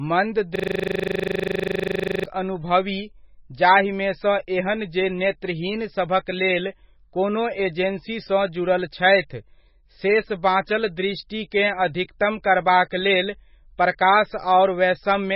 मन्द अनुभवी, जाहिमेसँ एहन जे नेत्रहीन सभक लेल कोनो एजेन्सीसँ जुड़ल छथि, शेष बाँचल दृष्टिकेँ अधिकतम करबाक लेल प्रकाश आओर वैषम्य